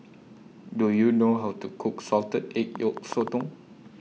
Do YOU know How to Cook Salted Egg Yolk Sotong